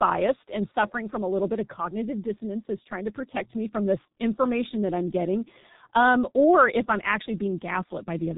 biased and suffering from a little bit of cognitive dissonance that's trying to protect me from this information that I'm getting, um, or if I'm actually being gaslit by the other